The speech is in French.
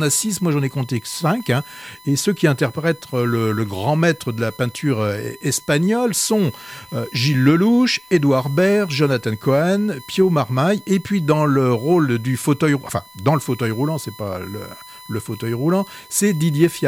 a 6, moi j'en ai compté 5. Hein. et ceux qui interprètent le, grand maître de la peinture euh, espagnole sont Gilles Lelouch, Édouard Baird, Jonathan Cohen, Pio Marmaille, et puis dans le rôle du fauteuil, enfin dans le fauteuil roulant, c'est pas le, fauteuil roulant, c'est Didier Fia,